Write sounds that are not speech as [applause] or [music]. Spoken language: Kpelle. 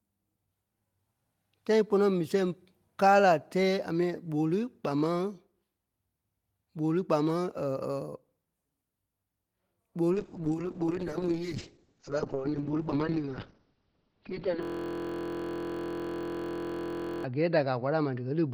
Tãi kpɔnɔ mii-sɛŋ kaa la tɛ́ɛ, amii ɓoli kpamaŋ ɓoli kpamaŋ [hesitation] ɓoli ɓoli ɓoli namu yêei, ya pai gɔlɔnii ɓoli kpaa máŋ niŋa. Kɛ tãi nɔ gɛɛ da gaa kwa da ma di kɛ li